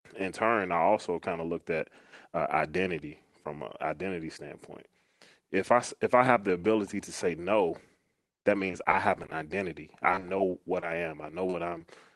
in turn, I also kind of looked at uh, identity from an identity standpoint. If I if I have the ability to say no, that means I have an identity. I know what I am. I know what I'm